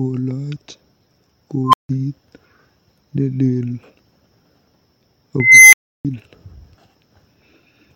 kolaach kotit nelel